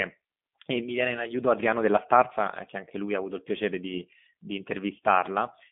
e mi viene in aiuto Adriano della Starza, eh, che anche lui ha avuto il piacere di, di intervistarla,